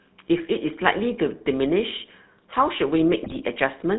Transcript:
if it is likely to diminish how should we make the adjustments